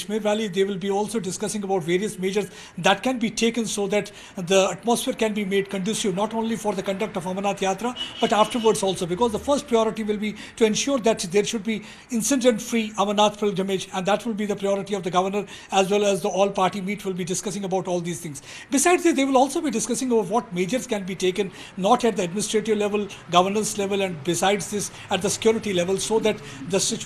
Kashmir Valley. They will be also discussing about various measures that can be taken so that the atmosphere can be made conducive, not only for the conduct of Amarnath Yatra, but afterwards also, because the first priority will be to ensure that there should be incident-free Amarnath pilgrimage, and that will be the priority of the governor as well as the all-party party meet will be discussing about all these things. Besides this, they will also be discussing over what measures can be taken, not at the administrative level, governance level, and besides this, at the security level, so that the